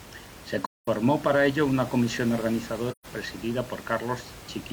Se conformó para ello una Comisión Organizadora presidida por Carlos "Chiquito"